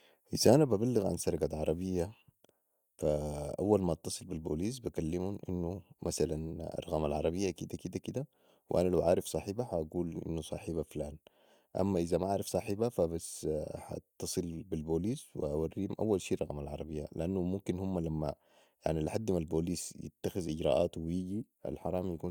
إذا أنا ببلغ عن سرقه عربية اول ما اتصل بي البوليس بكلموم انو مثلاً رقم العربية كده كده وأنا لو عارف صاحبا ح اقول انو صاحبا فلان ان لو ما عارف صاحبا ح اتصل بي البوليس واوريهيم اول شي رقم العربية لأنو ممكن هما لحدي ما البوليس يتخذ اجراتو ويجي الحرامي يكون